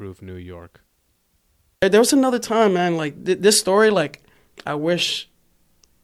livingproofnewyork. There was another time, man, like th- this story, like I wish